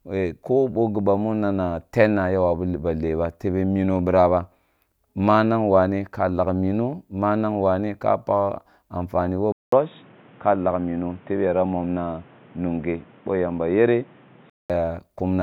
ko goba mu nena tenna ye bae ko giba mu nena tenna ye wabu ba le ba mamng ane ka lagh mino manang wane ka pakh anfani wo brush ka lagh mino teb yara monna munge bo yamba yere siya kumna